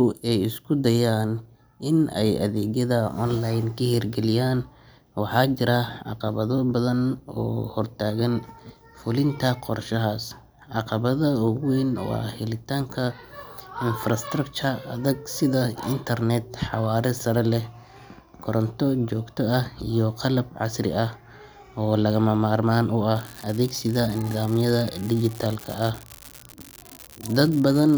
ay isku dayaan in ay adeegyada online ka hirgeliyaan, waxaa jira caqabado badan oo hortaagan fulinta qorshahaas. Caqabada ugu weyn waa helitaanka infrastructure adag sida internet xawaare sare leh, koronto joogto ah, iyo qalab casri ah oo lagama maarmaan u ah adeegsiga nidaamyada dhijitaalka ah. Dad badan